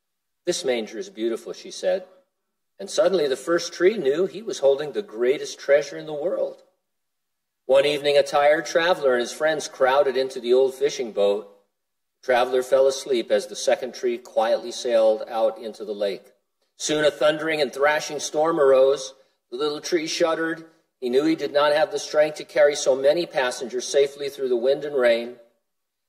This manger is beautiful, she said. And suddenly the first tree knew he was holding the greatest treasure in the world. One evening, a tired traveler and his friends crowded into the old fishing boat. The traveler fell asleep as the second tree quietly sailed out into the lake. Soon a thundering and thrashing storm arose. The little tree shuddered he knew he did not have the strength to carry so many passengers safely through the wind and rain.